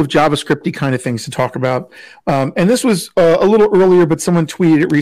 of javascripty kind of things to talk about um, and this was uh, a little earlier but someone tweeted it